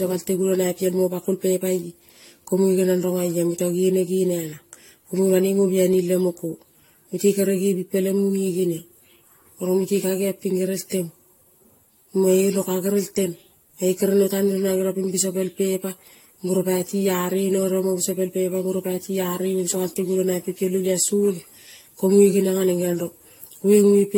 bisogalte gunonoi pielmo ipako pepaie, ko mung ngeniong rong oia muto gene genea nang. Munge banoi ngo bihainim lemo kong, mute kere gebing peleng mung ngeniong. Oro mute ka gerel geiong ping temo, munge kagere geniong teneng. Renro tang nina geniong ping bisopel pepa, muropai tiare no ere mo biso pel pepa muropoi ti are mo biso gal tegunonoi pe piel olail sole. Komunge geniong nga neng rong eue ngo nge